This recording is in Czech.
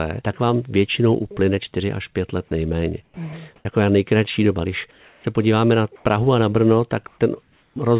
tak vám většinou uplyne 4 až 5 let nejméně. Mm. Jako já nejkratší doba. Když se podíváme na Prahu a na Brno, tak ten